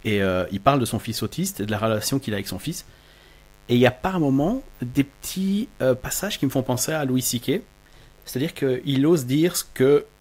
Et il parle de son fils autiste et de la relation qu'il a avec son fils. Et il y a par moments des petits passages qui me font penser à Louis Siquet c'est-à-dire qu'il ose dire ce que,